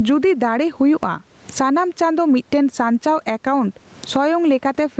ᱡᱚᱫᱤ ᱫᱟᱲᱮ ᱦᱚᱭᱩᱜ ᱟ, ᱥᱟᱱᱟᱢ ᱪᱟᱸᱫᱚ ᱢᱤᱫᱴᱟᱝ ᱥᱟᱧᱪᱟᱣ ᱮᱠᱟᱩᱱᱴ ᱥᱚᱭᱚᱝ ᱞᱮᱠᱟᱛᱮ